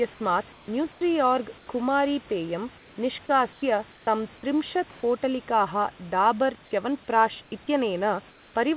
इत्यस्मात् न्यूट्रिओर्ग् कुमारी पेयम् निष्कास्य तं त्रिंशत् पोटलिकाः डाबर् च्यवन्प्राश् इत्यनेन